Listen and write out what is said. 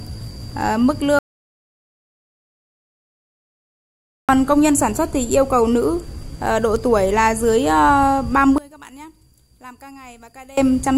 Mức lương Còn công nhân sản xuất thì yêu cầu nữ độ tuổi là dưới 30 các bạn nhé làm ca ngày và ca đêm chăm